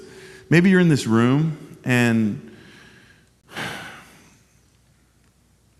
maybe you're in this room and